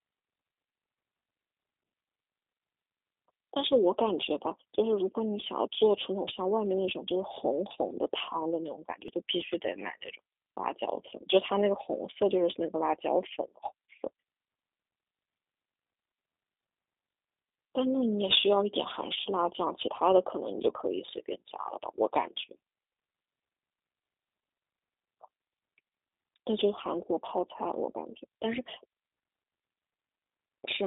但是我感觉吧，就是如果你想要做出那种像外面那种就是红红的汤的那种感觉，就必须得买那种辣椒粉，就它那个红色就是那个辣椒粉的红色。但那你也需要一点韩式辣酱，其他的可能你就可以随便加了吧，我感觉。那就是韩国泡菜，我感觉。但是是